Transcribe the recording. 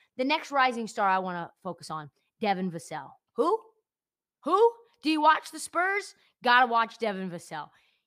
The next rising star I want to focus on, Devin Vassell. Who? Who? Do you watch the Spurs? Gotta watch Devin Vassell.